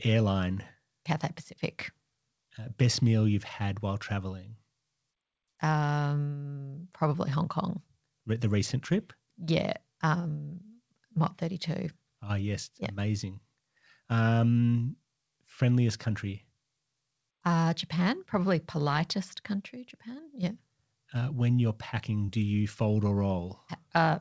airline? Cathay Pacific. Uh, best meal you've had while traveling? Um, probably Hong Kong. Re- the recent trip? Yeah, um, Mott 32. Ah, yes, yeah. amazing. Um, friendliest country? Uh, Japan, probably politest country, Japan, yeah. Uh, when you're packing, do you fold or roll? Uh,